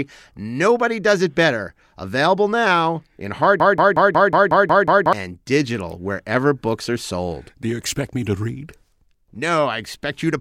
Nobody Does It Better, available now in hardcover, and digital wherever books are sold. Do you expect me to read? No, I expect you to